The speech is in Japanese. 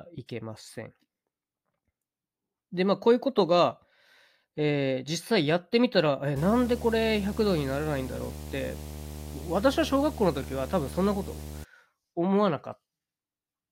いけません。で、まあ、こういうことが、えー、実際やってみたら、えなんでこれ100度にならないんだろうって、私は小学校の時は多分そんなこと思わなかっ